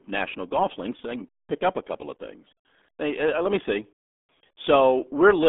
National Golf Links? So I can pick up a couple of things. Hey, uh, uh, let me see. So we're